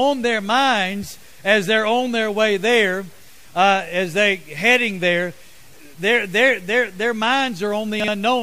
on their minds, as they're on their way there, uh, as they heading there, their their their their minds are on the unknown